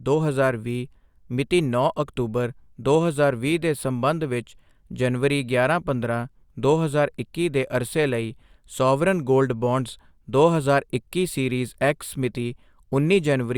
ਦੋ ਹਜ਼ਾਰ ਵੀਹ ਮਿਤੀ ਨੌਂ ਅਕਤੂਬਰ, ਦੋ ਹਜ਼ਾਰ ਵੀਹ ਦੇ ਸੰਬੰਧ ਵਿਚ ਜਨਵਰੀ, ਗਿਆਰਾਂ ਪੰਦਰਾਂ, ਦੋ ਹਜ਼ਾਰ ਇੱਕੀ ਦੇ ਅਰਸੇ ਲਈ ਸੋਵਰਨ ਗੋਲਡ ਬਾਂਡਜ਼ ਦੋ ਹਜ਼ਾਰ ਇੱਕੀ ਸੀਰੀਜ਼ ਐਕ੍ਸ ਮਿਤੀ ਉੱਨੀ ਜਨਵਰੀ,